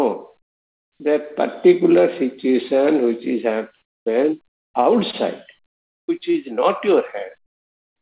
know, the particular situation which is happened outside, which is not your hand.